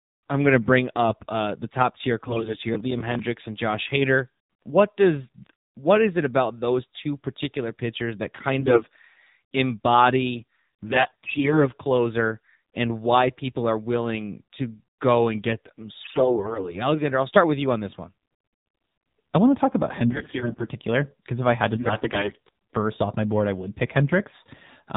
I'm going to bring up uh, the top tier closers here: Liam Hendriks and Josh Hader. What does what is it about those two particular pitchers that kind of embody that tier of closer and why people are willing to go and get them so early? Alexander, I'll start with you on this one. I want to talk about Hendriks here in particular because if I had to draft a guy first off my board, I would pick Hendriks.